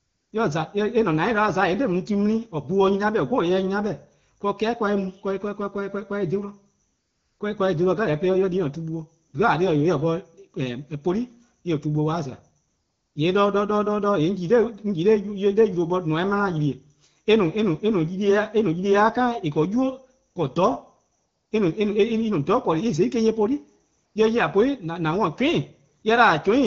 eh-: :dou'+ de :za-eh :yee' 'de tu-a 'mla+ bhu se-a nyna-a 'beh-dih: 'gormu: se-a nyni-a beh-dih 'de 'kehbeh'-a eh mu eh dhe-dih, 'de eh dhe-dih deh 'jeh 'de eh di eh-: tu-buo', :eh :korn dhih-eh 'wee', because eh :se 'bhorn poli' :ne-' eh-: 'tu-buo' eh 'kwa :za. :yee' 'on yi nor :ylee:+ bo :nobo-yor-eh 'mla-ken-:ylee:, eh no :ylee:-a kind eh :korn 'nynuu' :norn-a :dhororn'. en-: :dhororn' :korn dhih eh :zai' 'ye poli', :mor en 'ye poli, :an 'worn 'veen, :mor :on 'worn